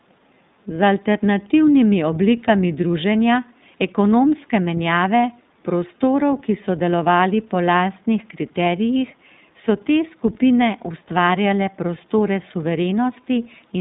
Z alternativnimi oblikami druženja, ekonomske menjave, prostorov, ki so delovali po lastnih kriterijih, so te skupine ustvarjale prostore suverenosti